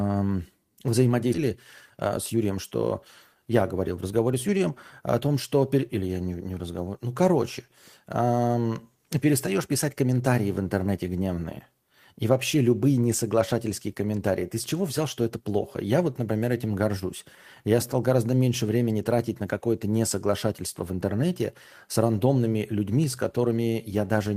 а, взаимодействия говорили, Э, с Юрием, что я говорил в разговоре с Юрием о том, что... Пер... Или я не, не в разговоре... Ну, короче, эм, перестаешь писать комментарии в интернете гневные и вообще любые несоглашательские комментарии. Ты с чего взял, что это плохо? Я вот, например, этим горжусь. Я стал гораздо меньше времени тратить на какое-то несоглашательство в интернете с рандомными людьми, с которыми я даже